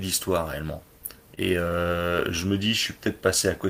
d'histoire réellement. Et euh, je me dis, je suis peut-être passé à côté